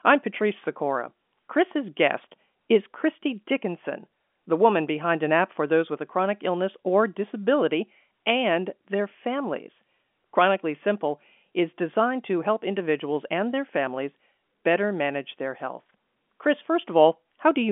I'm Patrice Sikora. Kris's guest is Kristy Dickinson, the woman behind an app for those with a chronic illness or disability and their families. Chronically Simple is designed to help individuals and their families better manage their health. Kris, first of all, how do you